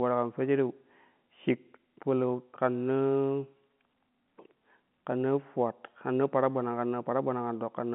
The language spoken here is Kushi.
fuwat kan fejereu shik palau kan naa kan naa fuwat. Kan naa paragbanang kan naa paragbanang kan dok, kan